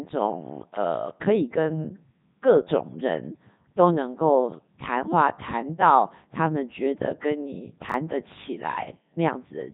种呃，可以跟各种人都能够谈话，谈到他们觉得跟你谈得起来那样子的